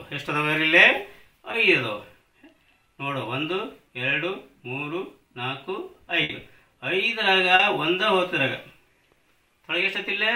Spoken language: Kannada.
ಎಷ್ಟು ಇಲ್ಲೇ ಐದು ನೋಡು ಒಂದು ಎರಡು ಮೂರು ನಾಲ್ಕು ಐದು ಐದರಾಗ ಒಂದ ಹೋಗ್ತದಾಗ ತೊಳಗೆ ಎಷ್ಟೊತ್ತಿಲ್ಲ